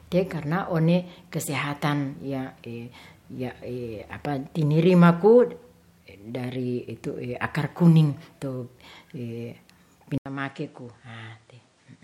te karna one kesehatan ya tinirimaku dari itu akar kuning to pinamake ku.